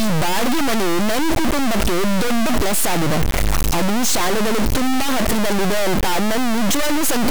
ಈ ಬಾಡ್ಗೆ ಮನೆ ನನ್ ಕುಟುಂಬಕ್ಕೆ ದೊಡ್ಡ ಪ್ಲಸ್ ಆಗಿದೆ. ಅದು ಶಾಲೆಗಳಿಗ್ ತುಂಬಾ ಹತ್ರದಲ್ಲಿದೆ ಅಂತ ನಂಗ್ ನಿಜ್ವಾಗ್ಲೂ